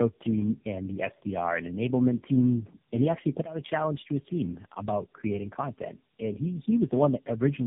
growth team and the SDR and enablement team. And he actually put out a challenge to his team about creating content. And he he was the one that originally